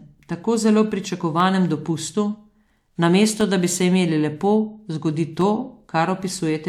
tako zelo pričakovanem dopustu, namesto da bi se imeli lepo, zgodi to, kar opisujete